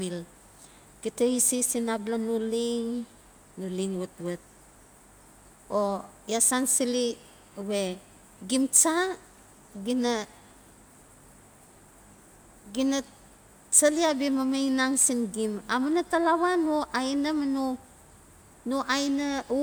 mil. Gita eses sin abala no leng no leng watwat o ya sansili we gim cha gina gina chale abia mamainang sin gim amuina talawa no aina ma no aina